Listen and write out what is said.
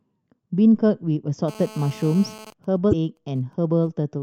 beancurd with Assorted Mushrooms herbal egg and herbal Turtle